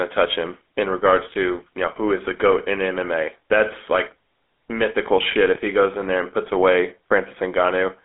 to touch him in regards to you know who is the goat in MMA. That's like mythical shit if he goes in there and puts away Francis Ngannou.